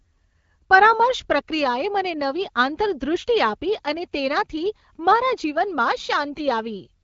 પરામર્શ પ્રક્રિયાએ મને નવી આંતરદૃષ્ટિ આપી અને તેનાથી મારા જીવનમાં શાંતિ આવી.